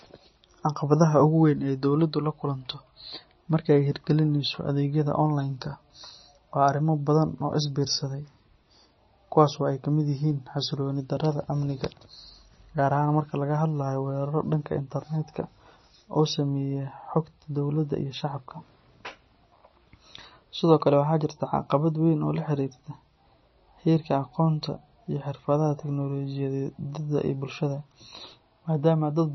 Caqabadaha ugu weyn ee dowladdu la kulanto marka ay hirgelinayso adeegyada online-ka waa arrimo badan oo is biirsaday, kuwaas oo ay ka mid yihiin xasilooni darrada amniga, gaar ahaan marka laga hadlayo weerarro dhanka internetka ah oo saameeya xogta dowladda iyo shacabka. Sidoo kale, waxaa jirta caqabad weyn oo la xiriirta heerka aqoonta iyo xirfadda tiknoolajiyadda ee bulshada, maadaama dad